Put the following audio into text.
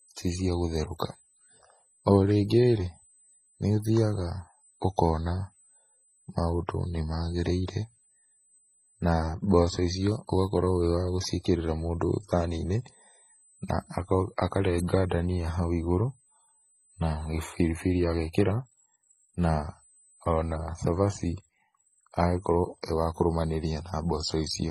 ciĩ cia gũtherũka. O rĩngĩ-rĩ, nĩũthiaga ũkona maũndũ nĩmagĩrĩire na mboco icio ũgakorwo wĩ wa gũciĩkĩrĩra mũndũ thani-inĩ na akarenga dania hau igũrũ na gĩbiribiri agekĩra na ona cabaci agakorwo e wa kũrũmanĩria na mboco icio.